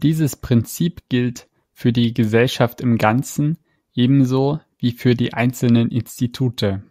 Dieses Prinzip gilt für die Gesellschaft im Ganzen ebenso wie für die einzelnen Institute.